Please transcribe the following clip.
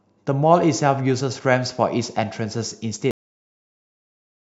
the mall itself uses ramps for its entrances instead